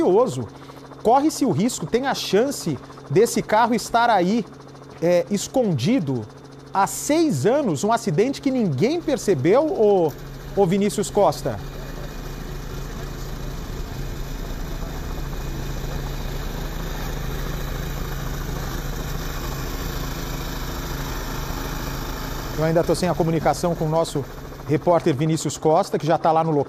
misterioso. Corre-se o risco, tem a chance desse carro estar aí é, escondido há seis anos, um acidente que ninguém percebeu, ô, ô Vinícius Costa? Eu ainda estou sem a comunicação com o nosso repórter Vinícius Costa, que já está lá no